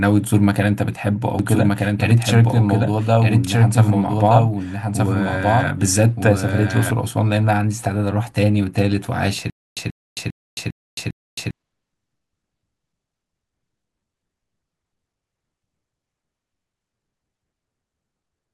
ناوي تزور مكان أنت بتحبه أو كده يا ريت تشاركني الموضوع ده وإن إحنا نسافر مع بعض وبالذات سفرية الأقصر وأسوان لأن أنا عندي استعداد أروح تاني وتالت وعاشر